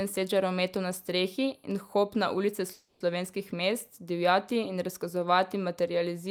set žarometov na strehi in hop na ulice slovenskih mest, divjati in razkazovati materializirana